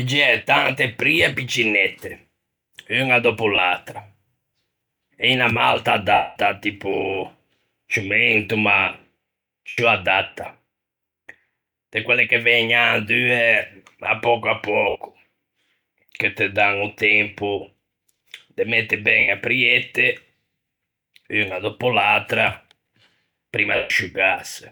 Piggiæ tante prie piccinette, unna dòppo l'atra, e unna malta adatta, tipo ciumento, ma ciù adatta, de quelle che vëgnan due à pöco à pöco, che te dan o tempo de mette ben e priette, unna dòppo l'atra, primma sciugâse.